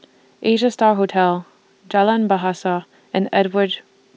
Asia STAR Hotel Jalan Bahasa and Edward